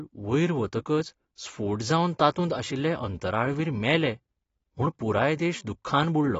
वयर वतकच स्फोट जावन तातूंत आशिल्ले अंतराळवीर मेले म्हूण पुराय देश दुख्खान बुडलो.